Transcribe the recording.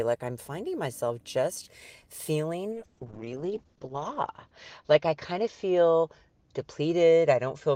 like I'm finding myself just feeling really blah. Like I kind of feel depleted. I don't feel